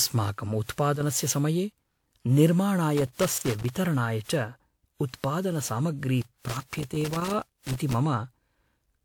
अस्माकं उत्पानदस्य समये निर्माणाय तस्य वितरणाय च उत्पादनसामग्री प्राप्यते वा इति मम